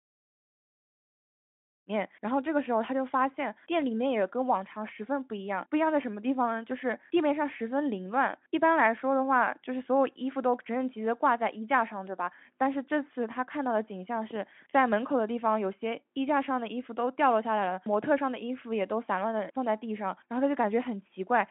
就稍微推开门看了一眼里面，然后这个时候他就发现店里面也跟往常十分。不一样，不一样在什么地方呢？就是地面上十分凌乱。一般来说的话，就是所有衣服都整整齐齐的挂在衣架上，对吧？但是这次他看到的景象是在门口的地方，有些衣架上的衣服都掉落下来了，模特上的衣服也都散乱的放在地上。然后他就感觉很奇怪。